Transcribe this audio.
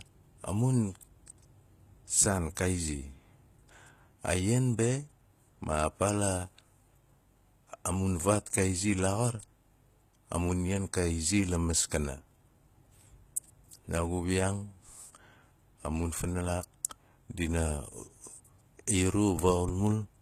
a mun, saan ka izi, a ian be ma paa a a mun vaat ka izi laaxar, a mun ian ka izi la maskana. Naagu wiyaang a mu funalik dina iru varaxulnulmul